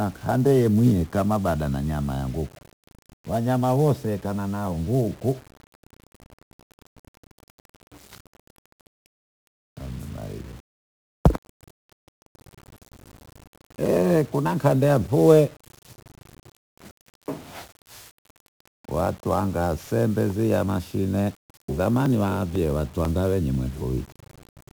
kunakandemuheya kabada kanyama ya nguku wanyama wose kananao nguku na nimemaliza kuna ngande ya pue watwangasembezie mashine zamani wambiewatwanga wenyew watuwi